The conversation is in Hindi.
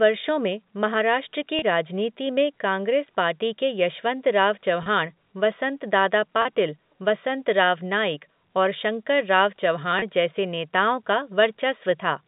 वर्षों में महाराष्ट्र की राजनीति में कांग्रेस पार्टी के यशवंतराव चव्हाण, वसंतदादा पाटिल, वसंतराव नाइक और शंकरराव चव्हाण जैसे नेताओं का वर्चस्व था।